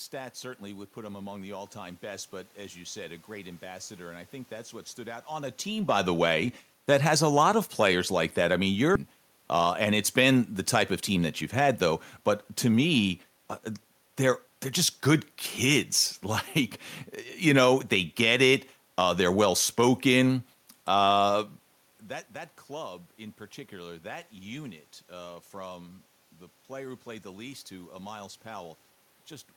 stats certainly would put him among the all time best, but as you said, a great ambassador. And I think that's what stood out on a team, by the way, that has a lot of players like that. I mean, your uh, and it's been the type of team that you've had, though, but to me, uh, they're they're just good kids. Like, you know, they get it. Uh, they're well spoken. Uh, that that club in particular, that unit uh, from the player who played the least to a Myles Powell, just